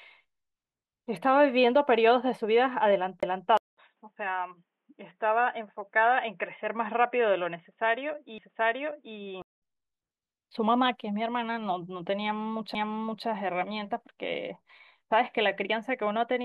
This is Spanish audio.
estaba viviendo periodos de su vida adelantados, o sea, estaba enfocada en crecer más rápido de lo necesario y su mamá, que es mi hermana, no, no tenía muchas herramientas porque sabes que la crianza que uno ha